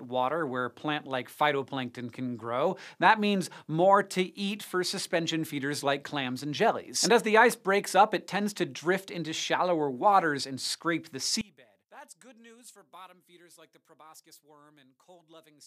water where plant-like phytoplankton can grow. That means more to eat for suspension feeders like clams and jellies. And as the ice breaks up, it tends to drift into shallower waters and scrape the seabed. That's good news for bottom feeders like the proboscis worm and cold-loving